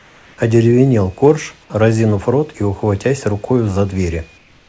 Одеревенел Корж, разинув рот и ухватясь рукою за двери.